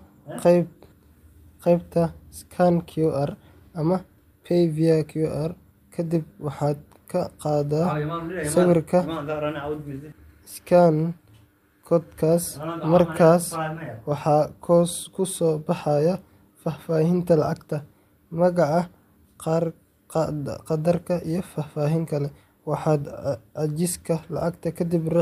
qaybta Scan QR ama Pay via QR.Kadib waxaad ka qaadaa sawirka scan koodhkaas, markaas waxaa kusoo baxaya faahfaahinta lacagta magaca, qaddarka, iyo faahfaahin kale. Waxaad xaqiijisaa lacagta kadibna